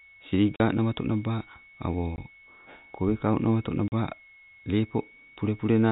siliga nawato naba, awo kowekau nawato naba, lepo pulepule